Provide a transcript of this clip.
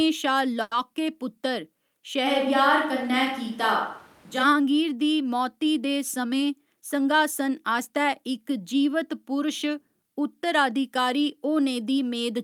शा लौह्के पुत्तर शहरयार कन्नै कीता, जहाँगीर दी मौती दे समें संघासन आस्तै इक जीवत पुरश उत्तराधिकारी होने दी मेद